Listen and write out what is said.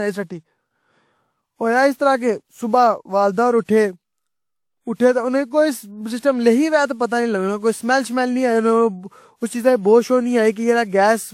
سٹی۔ ہویا اس طرح کہ کے صبح والدہ ہور اٹھے، اٹھے تے اننا کی، جس ویلے لکھی ہوئے کوئی پتہ نی لگنا، اننا کی سمیل شمیل نی آئی اس چیزا نی بو شو نی آئی کہ ہیرا گیس